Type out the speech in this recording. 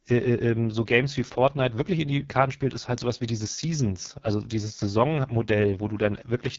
äh, äh, ähm, so Games wie Fortnite wirklich in die Karten spielt, ist halt sowas wie diese Seasons, also dieses Saisonmodell, wo du dann wirklich